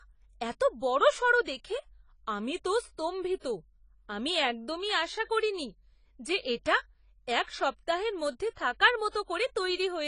এতো বড়সড় দেখে আমি তো স্তম্ভিত! আমি একদমই আশা করিনি যে এটা এক সপ্তাহের মধ্যে থাকার মতো করে তৈরি হয়ে